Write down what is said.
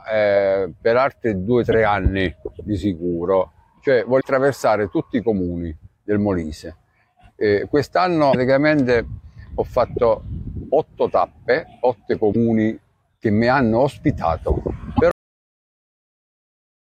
per altri due o tre anni di sicuro, cioè voglio attraversare tutti i comuni del Molise. Eh, Quest'anno praticamente ho fatto otto tappe, otto comuni che mi hanno ospitato, però